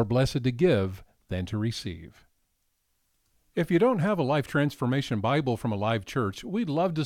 blessed to give than to receive. If you don't have a Life Transformation Bible from Alive Church, we'd love to